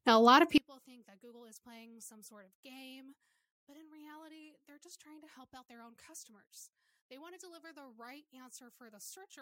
Now, a lot of people think that Google is playing some sort of game, but in reality, they're just trying to help out their own customers. They want to deliver the right answer for the searchers